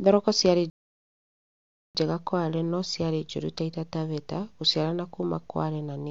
Thoroko ciarĩ njega Kwale no ciarĩ njũru Taita Taveta, gũciara na kũũma Kwale na nĩ